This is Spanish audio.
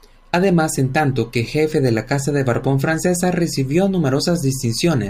Además, en tanto que Jefe de la Casa de Borbón francesa, recibió numerosas distinciones.